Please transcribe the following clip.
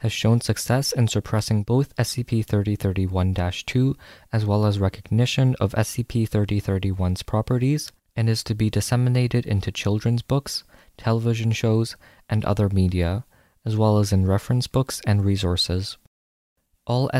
has shown success in suppressing both SCP 3031 2 as well as recognition of SCP 3031's properties and is to be disseminated into children's books, television shows, and other media, as well as in reference books and resources. All